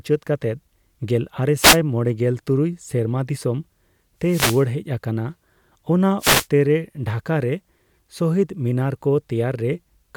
ᱢᱩᱪᱟᱹᱫᱽ ᱠᱟᱛᱮᱜ ᱜᱮᱞᱟᱨᱮᱥᱟᱭ ᱢᱚᱲᱮᱜᱮᱞ ᱛᱩᱨᱩᱭ ᱥᱮᱨᱢᱟ ᱫᱤᱥᱟᱹᱢ ᱛᱮᱭ ᱨᱩᱣᱟᱹᱲ ᱦᱮᱪ ᱟᱠᱟᱱᱟ᱾ ᱚᱱᱟ ᱚᱠᱛᱚ ᱨᱮ ᱰᱷᱟᱠᱟ ᱨᱮ ᱥᱚᱦᱤᱫ ᱢᱤᱱᱟᱨ ᱠᱚ ᱛᱮᱭᱟᱨ ᱨᱮ